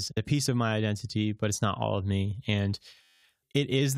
a piece of my identity, but it's not all of me. And it is